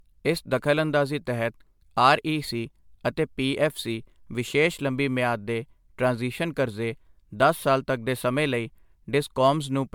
ਇਸ ਦਖਲਅੰਦਾਜ਼ੀ ਤਹਿਤ ਆਰਈਸੀ ਅਤੇ ਪੀਐੱਫਸੀ ਵਿਸ਼ੇਸ਼ ਲੰਬੀ ਮਿਆਦ ਦੇ ਟ੍ਰਾਂਜ਼ੀਸ਼ਨ ਕਰਜ਼ੇ ਦਸ ਸਾਲ ਤੱਕ ਦੇ ਸਮੇਂ ਲਈ ਡਿਸਕੌਮਸ ਨੂੰ